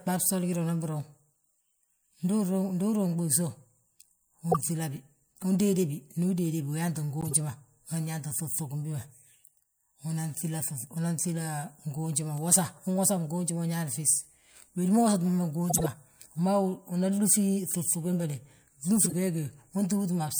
han bsoli ma giir unanbi ruŋ, ndu uruŋbi usów un ŧilabi, undéedebi ndu udéebi, uyaanti nguunji ma, uan yaanti ŧuŧugimbi ma, unan nŧila nguunji ma, uwosa unwosa nguunji ma uñaani fis wédi ma uwosani nguunji ma, unan lúfi ŧuŧugi wéle, glúfi ge we gí wi, untúbi túm a